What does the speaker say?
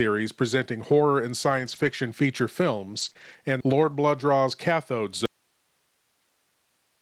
series presenting horror and science fiction feature films, and Lord Blood-Rah's Cathode classic